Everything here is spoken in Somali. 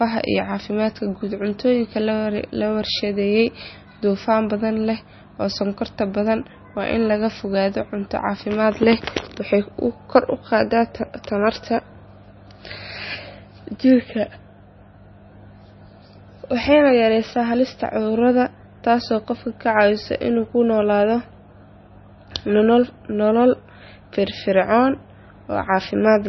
iyo caafimaadka guud cuntooyinka la warshadeeyay dufanka badan leh iyo sonkorta badan waa in laga fogaadaa cunto caafimaad leh waxay kor u qaaddaa tamarta jidhka waxayna yareysaa halista cudurrada taasoo qofka ka caawinaysa inuu ku noolaado nolol firfircoon oo caafimaad